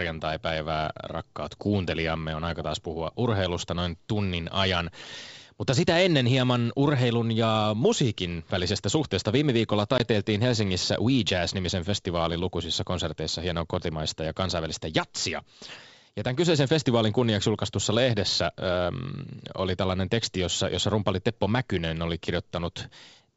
perjantai perjantai-päivää, rakkaat kuuntelijamme. On aika taas puhua urheilusta noin tunnin ajan. Mutta sitä ennen hieman urheilun ja musiikin välisestä suhteesta. Viime viikolla taiteiltiin Helsingissä We Jazz-nimisen festivaalin lukuisissa konserteissa hienoa kotimaista ja kansainvälistä jatsia. Ja tämän kyseisen festivaalin kunniaksi julkaistussa lehdessä äm, oli tällainen teksti, jossa, jossa rumpali Teppo Mäkynen oli kirjoittanut